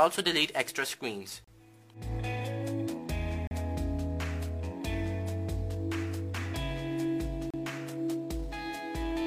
also delete extra screens.